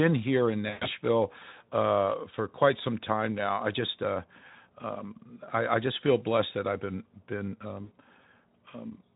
been here in Nashville uh, for quite some time now, I just uh, um, I, I, just feel blessed that I've been been um, um,